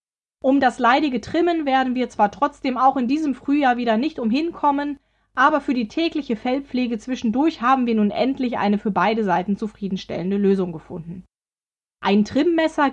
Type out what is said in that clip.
Um das leidige Trimmen werden wir zwar trotzdem auch in diesem Frühjahr wieder nicht umhinkommen, aber für die tägliche Fellpflege zwischendurch haben wir nun endlich eine für beide Seiten zufriedenstellende Lösung gefunden. Ein Trimmmesser